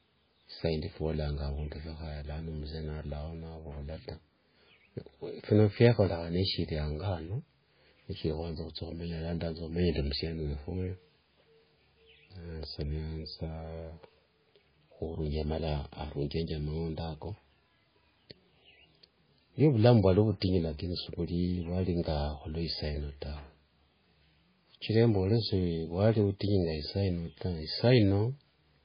isaindi fiolanga avundu vihaya lano mzee narulayo navoola ta, fino vyehoreha neshiri ango ano neshiri hwanza hutsia humenya lano ndaanza humenya ne omusiani wefwe oyo, sasa niyaanza huri nge yamala arungenge amang'ondo ako, ndiwo ovulamu vwari ovutinyu lakini sivuri vwari nga vweisaino tawe, shichira embole sivuari ovutinyu nge isaino tawe, isaino